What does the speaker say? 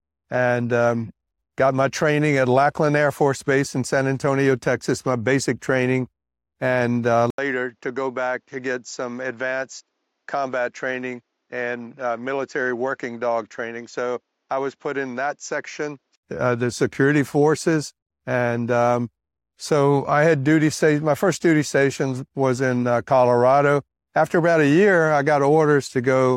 and um, got my training at Lackland Air Force Base in San Antonio, Texas, my basic training, and uh, later to go back to get some advanced combat training and uh, military working dog training. So I was put in that section uh, the security forces. And um, so I had duty stations. My first duty station was in uh, Colorado. After about a year, I got orders to go